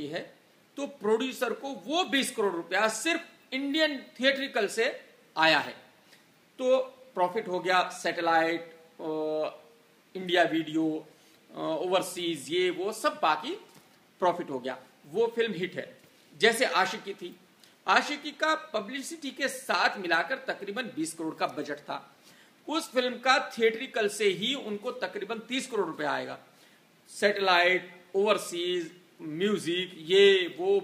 की है तो प्रोड्यूसर को वो बीस करोड़ रुपया सिर्फ इंडियन थिएट्रिकल से आया है तो प्रॉफिट हो गया सैटेलाइट इंडिया वीडियो ओवरसीज ये वो सब बाकी प्रॉफिट हो गया वो फिल्म हिट है जैसे आशिकी थी आशिकी का पब्लिसिटी के साथ मिलाकर तकरीबन 20 करोड़ का बजट था उस फिल्म का थिएट्रिकल से ही उनको तकरीबन 30 करोड़ रुपया आएगा सैटेलाइट ओवरसीज म्यूजिक ये वो